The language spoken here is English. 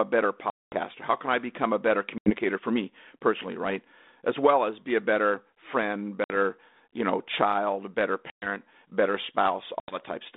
a better podcaster? How can I become a better communicator for me personally, right? As well as be a better friend, better, you know, child, better parent, better spouse, all that type